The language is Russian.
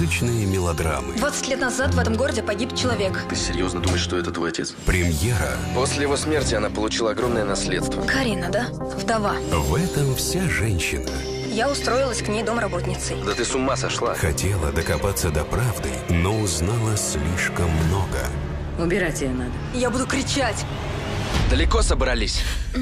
Сказочные мелодрамы. 20 лет назад в этом городе погиб человек. Ты серьезно думаешь, что это твой отец? Премьера. После его смерти она получила огромное наследство. Карина, да? Вдова. В этом вся женщина. Я устроилась к ней домработницей. Да ты с ума сошла. Хотела докопаться до правды, но узнала слишком много. Убирать ее надо. Я буду кричать. Далеко собрались?